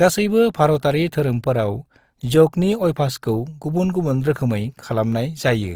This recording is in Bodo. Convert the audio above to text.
गासैबो भारतारि धोरोमफोराव योगनि अभ्यासखौ गुबुन गुबुन रोखोमै खालामनाय जायो।